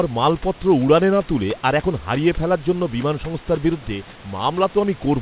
মালপত্র উড়ানে না তুলে আর এখন হারিয়ে ফেলার জন্য বিমান সংস্থার বিরুদ্ধে মামলা তো আমি